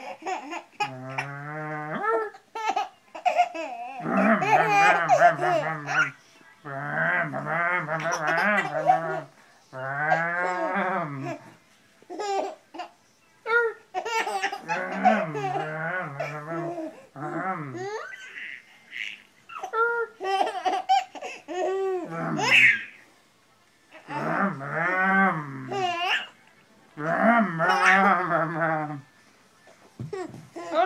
Ram, ram, ram, ram.